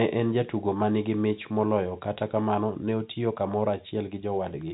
ne en jatugo manigi mich moloyo kata kamano ne otiyo kamoro achiel gi jowadgi.